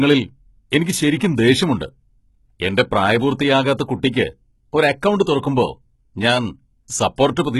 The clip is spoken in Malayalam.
എനിക്ക് ശരിക്കും ദേഷ്യമുണ്ട്. എന്റെ പ്രായപൂർത്തിയാകാത്ത കുട്ടിക്ക് ഒരു അക്കൗണ്ട് തുറക്കുമ്പോ ഞാൻ സപ്പോർട്ട്